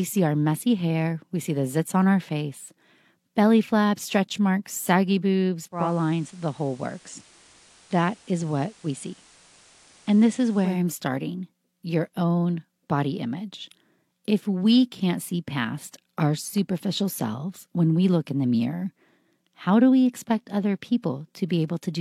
see our messy hair, we see the zits on our face, belly flaps, stretch marks, saggy boobs, bra lines, the whole works. That is what we see. And this is where I'm starting your own body image. If we can't see past our superficial selves when we look in the mirror, how do we expect other people to be able to do